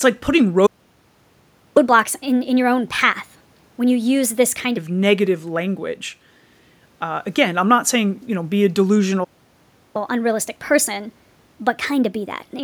like putting roadblocks in in your own path when you use this kind of negative language. Uh, again, I'm not saying you know be a delusional, unrealistic person, but kind of be that. You